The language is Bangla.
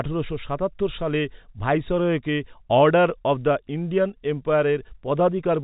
আঠারোশো সাতাত্তর সালে ভাইসরয়কে অর্ডার অফ দ্য ইন্ডিয়ান এম্পায়ারের পদাধিকারবলে